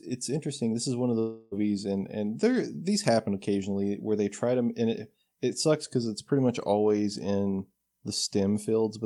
it's interesting. This is one of movies, and and there these happen occasionally where they try to and it it sucks because it's pretty much always in the STEM fields, but